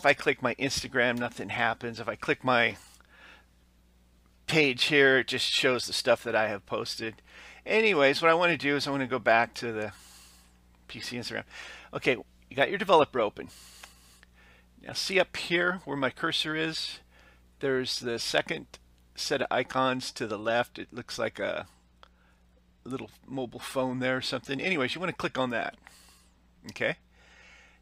I click my Instagram, nothing happens. If I click my page here, it just shows the stuff that I have posted. Anyways, what I want to do is I want to go back to the PC Instagram. Okay, you got your developer open. Now see up here where my cursor is? There's the second set of icons to the left. It looks like a little mobile phone there or something. Anyways, you want to click on that. Okay.